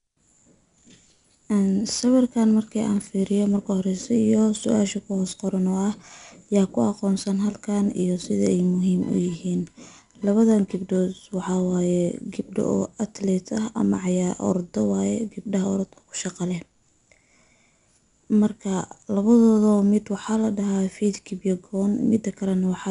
Een sawirkan marki an firiyo marka horeyso iyo suasha ku hos qoran oo ah, yakuaqonsan halkan iyo sida ay muhim uyihin. Lawadan gebdod waxaa waye gebda oo athlete ah ama ordaa waye, gebdada orodka kushaqa leh. Marka lawadodaba mid waxaa ladahaa Faith Kipyukum mida kale na waxaa